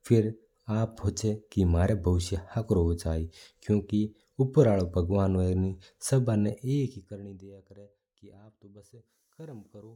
और पच्छ सोच कियो मनो भाग्य चोको है। क्यूंकि उपर आली भगवान है नी वो सबना एक ही करनी देवा है। की आप कर्म करो